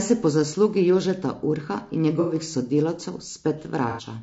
se po zaslugi Jožeta Urha in njegovih sodelavcev spet vrača.